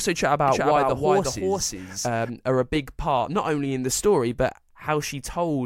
also chat about why the horses um, are a big part, not only in the story, but how she told